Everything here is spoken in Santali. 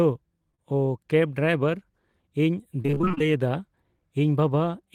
Hello cab driver. ᱤᱧ ᱫᱮᱵᱩᱧ ᱞᱟᱹᱭ ᱮᱫᱟ ᱤᱧ ᱵᱟᱵᱟ